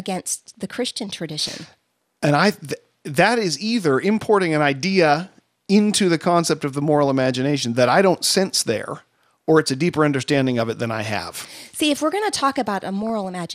against the Christian tradition. And I, th- that is either importing an idea into the concept of the moral imagination that I don't sense there, or it's a deeper understanding of it than I have. See, if we're going to talk about a moral